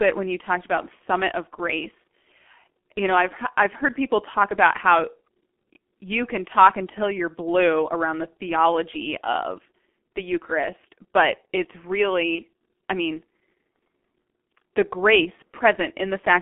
bit when you talked about the summit of grace. You know, I've I've heard people talk about how you can talk until you're blue around the theology of the Eucharist, but it's really, I mean, the grace present in the sacrament